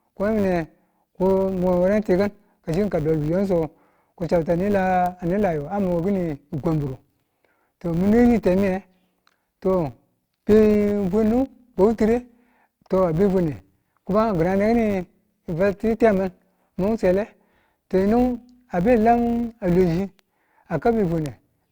ko ye mine ko mi̱n ware ng ti kin kushi a da loge ko so ko chatutu a ne layi ko a mun ki̱nu kwabiru to mine yi temiye to be bwenin bautire to begware kuma kina newe kini fatiyu tiyan min mun sele tenin abe a lan a lweshi a ka befwane